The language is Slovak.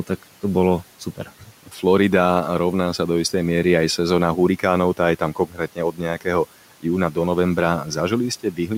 tak to bolo super. Florida rovná sa do istej miery aj sezóna hurikánov, tá je tam konkrétne od nejakého júna do novembra. Zažili ste, vyhli